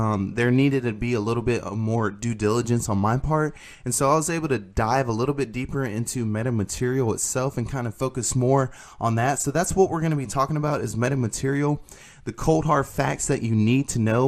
um, there needed to be a little bit more due diligence on my part, and so I was able to dive a little bit deeper into metamaterial itself and kind of focus more on that. So that's what we're going to be talking about is metamaterial. material the cold hard facts that you need to know